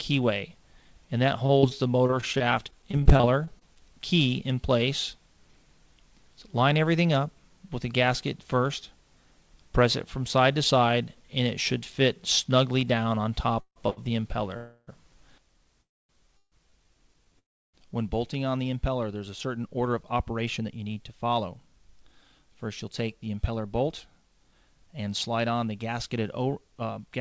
keyway, and that holds the motor shaft impeller key in place. So line everything up with the gasket first, press it from side to side, and it should fit snugly down on top of the impeller. When bolting on the impeller, there's a certain order of operation that you need to follow. First, you'll take the impeller bolt and slide on the gasketed uh,